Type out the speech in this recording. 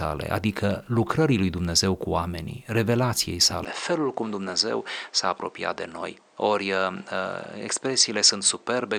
sale, adică lucrării lui Dumnezeu cu oamenii, revelației sale, felul cum Dumnezeu s-a apropiat de noi. Ori uh, uh, expresiile sunt superbe,